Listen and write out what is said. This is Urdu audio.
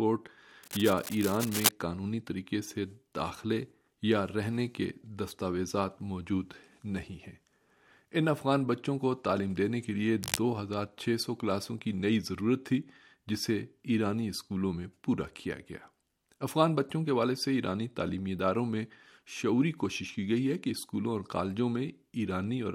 یا ایران میں قانونی طریقے سے داخلے یا رہنے کے دستاویزات موجود نہیں ہیں ان افغان بچوں کو تعلیم دینے کے لیے دو ہزار چھ سو کلاسوں کی نئی ضرورت تھی جسے ایرانی اسکولوں میں پورا کیا گیا افغان بچوں کے والے سے ایرانی تعلیمی اداروں میں شعوری کوشش کی گئی ہے کہ اسکولوں اور کالجوں میں ایرانی اور